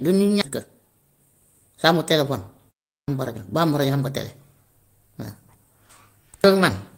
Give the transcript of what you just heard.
lu nit si kër, soo amut telefon, am nga rajo, boo amut rajo am nga tele waa. kër man